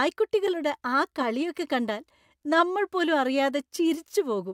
നായ്ക്കുട്ടികളുടെ ആ കളിയൊക്കെ കണ്ടാൽ നമ്മൾ പോലും അറിയാതെ ചിരിച്ചുപോകും.